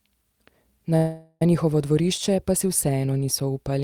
Na njihovo dvorišče pa si vseeno niso upali.